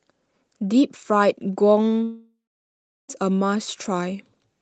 Deep Fried Ngoh is a must try